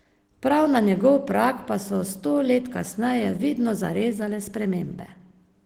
Prav na njegov prag pa so sto let kasneje vidno zarezale spremembe.